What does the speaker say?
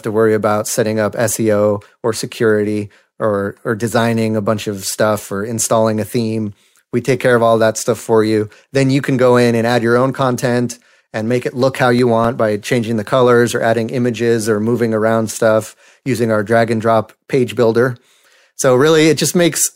to worry about setting up SEO or security or, or designing a bunch of stuff or installing a theme. We take care of all that stuff for you. Then you can go in and add your own content and make it look how you want by changing the colors or adding images or moving around stuff using our drag and drop page builder. So really, it just makes